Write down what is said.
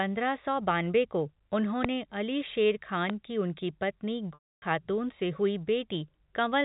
पंद्रह सौ बानबे को, उन्होंने अली शेर खान की उनकी पत्नी खातून से हुई बेटी, कँवल